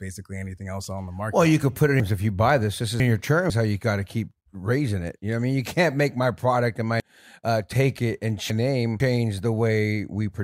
basically anything else on the market. Well, you could put it in your terms. If you buy this, this is how you got to keep raising it. You know I mean? You can't make my product and my name uh, take it and change the way we